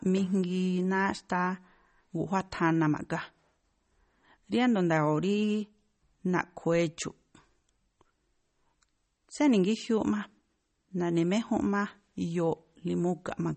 mijngii náa̱ xtáá guꞌjuá thana ma̱ꞌgá. Riándo̱ nda̱yo̱o̱ rí naꞌkhu̱ edxu̱ꞌ, tséni̱ngíjiúúꞌ má, na̱ni̱méjúnꞌ má iyooꞌ limúu̱ ga̱ꞌ